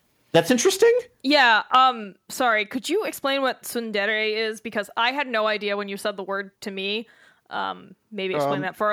That's interesting. Yeah. Um. Sorry. Could you explain what tsundere is? Because I had no idea when you said the word to me. Um. Maybe explain um, that for